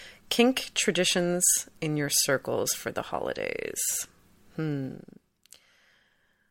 Kink traditions in your circles for the holidays. Hmm.